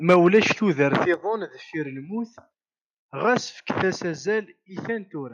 ma ulac tudert-iḍen deffir lmut, ɣas fket-as azal i ta n tura.